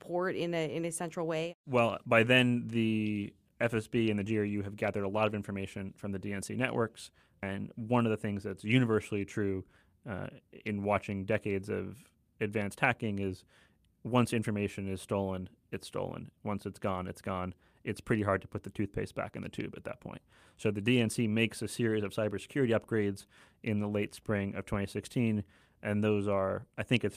support in a, in a central way. Well, by then, the FSB and the GRU have gathered a lot of information from the DNC networks. And one of the things that's universally true uh, in watching decades of advanced hacking is once information is stolen, it's stolen. Once it's gone, it's gone. It's pretty hard to put the toothpaste back in the tube at that point. So the DNC makes a series of cybersecurity upgrades in the late spring of 2016, and those are, I think it's